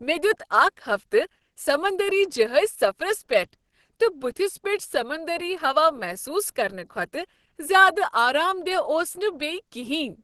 مےٚ دِیوٗت اکھ ہفتہٕ سمندری جہٲزی سفرس پیٹھ، تہٕ بتھس پیٹھ سمندری ہوا محسوس کرنہٕ کھوتہٕ زیادٕ آرام دہ اوس نہٕ بیٚیہ کہیٖنہٕ۔